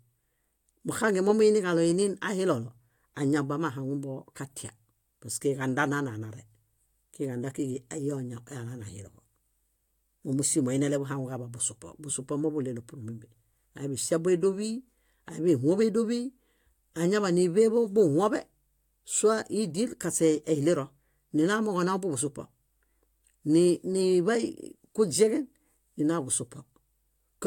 Muxange momuiniġaɭo inin ahilolo, añaw bamahaŋumbo katia paske kanda nanaa nare. Kiġanda kíġi, íi oñaw elanehiloġo. Mómusimo íi neleḃuhaŋuġaḃa busupo. Busupo móḃuɭelo púr mími. Aiḃaiŝabo édoḃi, aiḃanihũḃ édoḃi, añaḃa níḃeḃo buhuõḃe sua ídiel kaśe iɭirõ. Niɭo amooġo onau buḃusupo. Niḃay kuźieġen, nina busupo,